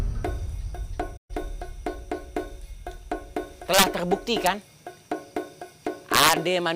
Telah terbukti kan ada